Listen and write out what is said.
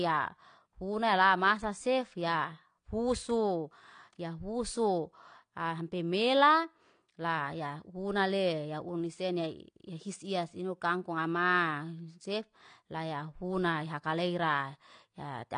ya funa la masa sef ya fusu. Ya fusuf a hampe me la ya funa le. Ya unsene his iya sino kangkung ama sef, laya funa hakaleira ya